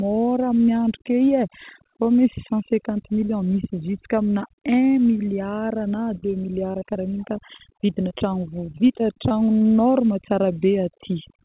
môra aminandro ake io ee, fô misy cent-cinquante million ziska amina un milliard na deux milliard karagniny ka vidigna trano vô vita, tragno vôvita tragno norme tsara be aty